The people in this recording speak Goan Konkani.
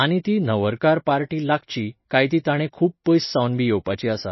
आनी ती न्हवरकार पार्टी लागची, काय ती ताणें खूब पयस सावन बी येवपाची आसा